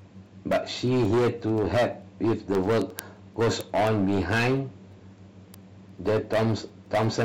but she here to help with the work goes on behind the Thomson Thomson